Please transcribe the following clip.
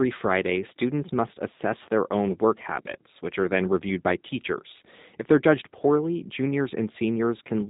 Friday, students must assess their own work habits, which are then reviewed by teachers. If they're judged poorly, juniors and seniors can